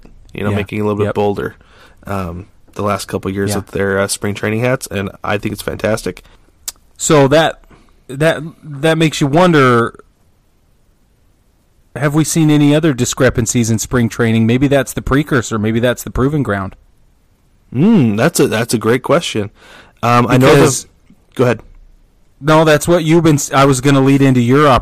You know, yeah. making it a little yep. bit bolder. Um, the last couple years yeah. with their uh, spring training hats, and I think it's fantastic. So that that that makes you wonder. Have we seen any other discrepancies in spring training? Maybe that's the precursor. Maybe that's the proving ground. Mm, that's a that's a great question. Um, I know. The, go ahead. No, that's what you've been. I was going to lead into your